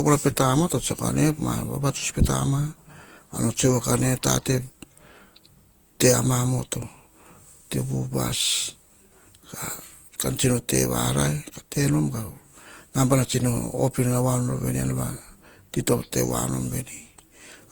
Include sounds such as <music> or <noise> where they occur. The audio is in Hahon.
kora pe tama to tsiakoane ma vavatsuts pe tama, ana tsoe kane atate tea mamoto. Te upas, <hesitation> kan tsino op inana nor